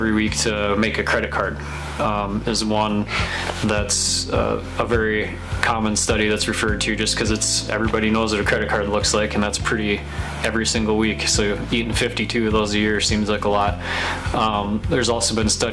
every week to make a credit card. Um, is one that's uh, a very common study that's referred to just because it's everybody knows what a credit card looks like and that's pretty every single week so eating 52 of those a year seems like a lot um, there's also been studies